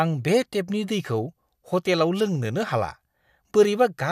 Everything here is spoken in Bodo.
आं बे टेपनि दैखौ ह'टेलाव लोंनोनो हाला, बोरैबा